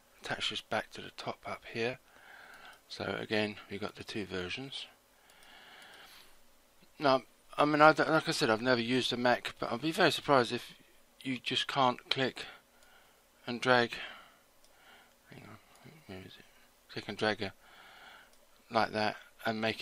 attach this back to the top up here. So again, we've got the two versions. Now, I mean, I like I said, I've never used a Mac, but I'd be very surprised if you just can't click and drag. Hang on, where is it? Click and drag a, like that and make